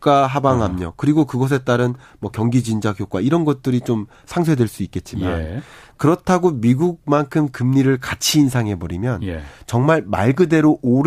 주가 하방 압력 아. 그리고 그것에 따른 뭐 경기 진작 효과 이런 것들이 좀 상쇄될 수 있겠지만 예. 그렇다고 미국만큼 금리를 같이 인상해 버리면 예. 정말 말 그대로 올해